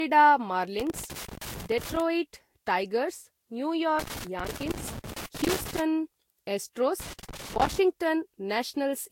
Marlins, Detroit Tigers, New York Yankees, Houston Astros, Washington Nationals